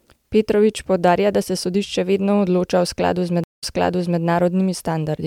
Petrovič poudarja, da se sodišče vedno odloča v skladu z mednarodnimi standardi.